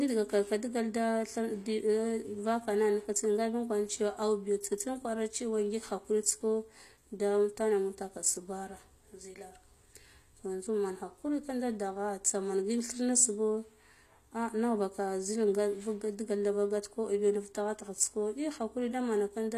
ɗidga ka da vakana nikhatsin ngabi kwer cewa aybiyo tsatsin kwi-cewa ngik hakurits kho da umtana umta subhara zilara yanzu manga hakurika kinda daghe tsiman ngik thima subho ah nagh baka zil get vuk digalde gat koɓo biya nuf tighe tighats ko ei hakuri de man vinda